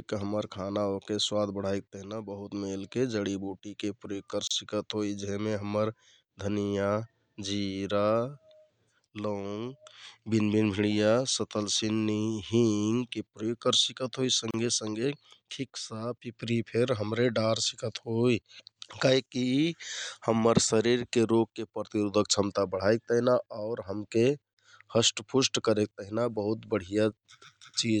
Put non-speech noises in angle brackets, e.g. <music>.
हम्मर खाना ओहके स्वाद बढाइक तेहना बहुत मेलके जडिबुटिके प्रयोग करसिकत होइ जेहमे हम्मर धनियाँ, जिरा <noise> लौंङ्ग, बिनबिनभिंडिया, सतलसिन्नि, हिङ्गके प्रयोग करसिकत होइ संघे संघे फिक्सा, पिपरि फेक हमरे डार सिकत होइ । <noise> काहिककि यि <noise> हम्मर शरिरके रोगके प्रतिरोधक क्षमता बढाइक तेहना आउर हमके हस्टपुस्ट करेक तेहना बहुत <noise> बढिया <noise> चिझ